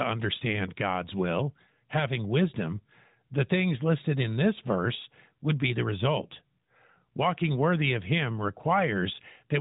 understand God's will, having wisdom, the things listed in this verse would be the result. Walking worthy of Him requires that